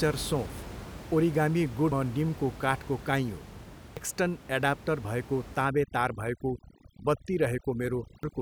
सोँफ, origami good निमको काठको काइँयो Lexton adapter भएको ताँबे तार भएको बत्ती रहेको मेरो अर्डरको